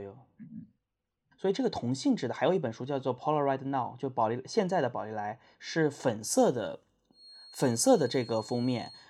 右，所以这个同性质的还有一本书叫做《Polaroid Now》，就宝丽现在的宝丽来是粉色的，粉色的这个封面，